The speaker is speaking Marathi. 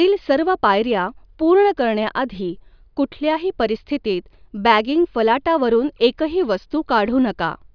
सर्व पायऱ्या पूर्ण करण्या आधी कुठल्याही परिस्थितीत बॅगिंग फलाटावरून एकही वस्तू काढू नका.